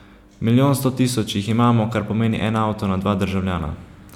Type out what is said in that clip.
Milijon sto tisoč jih imamo, kar pomeni en avto na dva državljana.